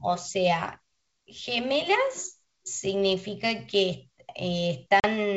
o sea, gemelas significa que eh, están